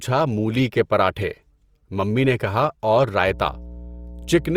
پوچھا مولی کے پراٹھے، ممی نے کہا اور رائتہ، چک نے